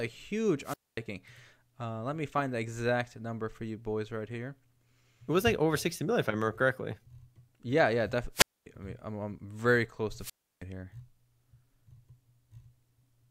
a huge undertaking. Uh, let me find the exact number for you boys right here. It was like over sixty million, if I remember correctly. Yeah, yeah, def- I mean, I'm, I'm very close it here.